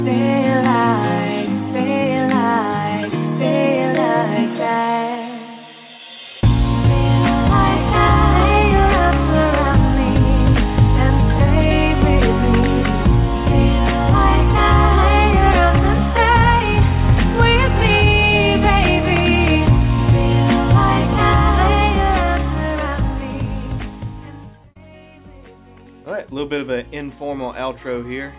little bit of an informal outro here.